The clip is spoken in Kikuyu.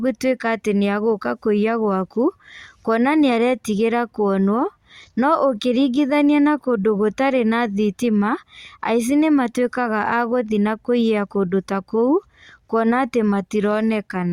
ndegũtuĩka atĩ nĩ egũka kũiya gwaku, kuona nĩ aretigĩra kuonwo, no ũngĩringithania na kũndũ gũtarĩ na thitima, aici nĩ matuĩkaga agũthiĩ na kũiya kũndũ ta kũu, kuona atĩ matironekana.